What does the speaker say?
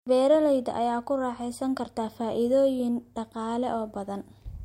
Beeralayda ayaa ku raaxaysan kara faa'iidooyin dhaqaale oo badan.